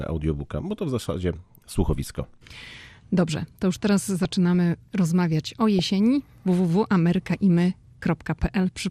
audiobooka, bo to w zasadzie słuchowisko. Dobrze, to już teraz zaczynamy rozmawiać o jesieni www.amerykaimy.pl.